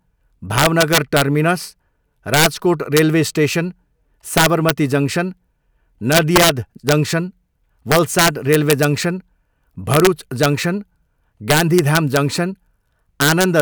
Bhavnagar terminus, Rajkot railway station, Sabarmati junction, Nadiad junction, Valsad railway junction, Bharuch junction, Gandhidham junction, Anand